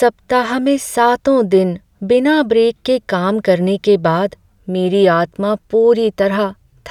सप्ताह में सातों दिन बिना ब्रेक के काम करने के बाद मेरी आत्मा पूरी तरह